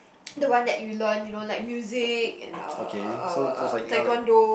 the one that you learn you know like music and uh uh uh taekwondo